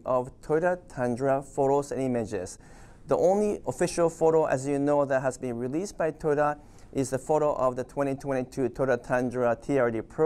of Toyota Tundra photos and images. The only official photo, as you know, that has been released by Toyota is the photo of the 2022 Toyota Tundra TRD Pro